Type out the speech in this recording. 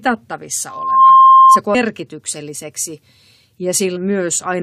mitattavissa oleva. Se koetaan merkitykselliseksi ja sillä myös aina